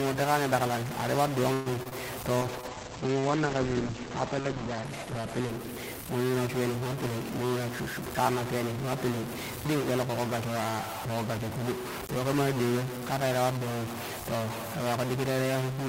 mo teka ya ni ɗaklani a ti ular dongim to maa mo ulanna ka uleeni ka pelle jujaki ti iua pilin, ino yuuna shweni ula pilin mo taanna shuleeni ula pilin ding julal ƙoƙo gashsho ta aa ƙoƙo gashsho ƙoɓo to ke maa diya ko kake ta ular dangum to ke yuwa digi teepei an kuule